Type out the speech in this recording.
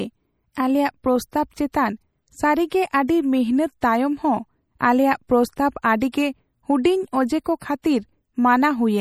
ᱟᱞᱮᱭᱟᱜ ᱯᱨᱚᱥᱛᱟᱵ ᱪᱮᱛᱟᱱ ᱥᱟᱹᱨᱤᱜᱮ ᱟᱹᱰᱤ ᱢᱤᱱᱦᱟᱹᱛ ᱛᱟᱭᱚᱢ ᱦᱚᱸ ᱟᱞᱮᱭᱟᱜ ᱯᱨᱚᱥᱛᱟᱵ ᱟᱹᱰᱤᱜᱮ ᱦᱩᱰᱤᱧ ᱚᱡᱮ ᱠᱚ ᱠᱷᱟᱹᱛᱤᱨ ᱢᱟᱱᱟ ᱦᱩᱭᱮᱱᱟ